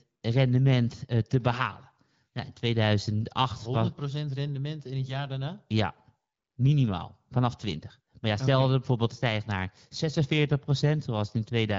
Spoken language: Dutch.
rendement te behalen. Ja, nou, in 2008... 100% rendement in het jaar daarna? Ja, minimaal, vanaf 20. Maar ja, stel dat het bijvoorbeeld stijgt naar 46%, zoals het in